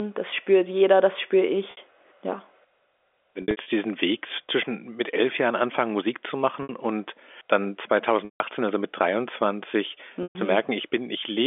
das spürt jeder, das spüre ich. Ja. Wenn du jetzt diesen Weg zwischen mit elf Jahren anfangen, Musik zu machen und dann 2018, also mit 23, mhm. zu merken, ich bin, ich lebe